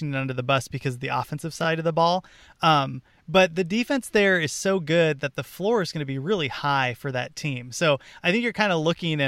under the bus because of the offensive side of the ball. Um, but the defense there is so good that the floor is going to be really high for that team. So I think you're kind of looking in